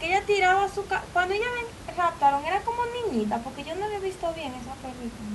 que ella tiraba su... ca- Cuando ella la raptaron era como niñita, porque yo no la he visto bien esa película.